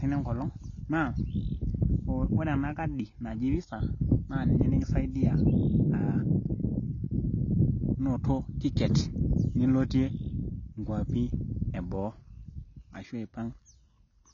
enkolong naa ore ena kadi naji visa naa ninche nikisaidia aa inoto ticket nilotie inkuapi eboo ashuu aipang